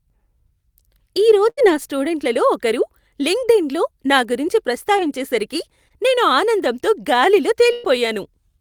ఈ రోజు నా స్టూడెంట్లలో ఒకరు లింక్డ్ఇన్లో నా గురించి ప్రస్తావించేసరికి నేను ఆనందంతో గాలిలో తెలిపోయాను.